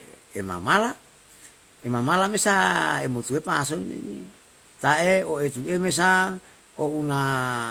emamala, emamala me sa embutue pason men yo, ta'e o'etue me sa o una,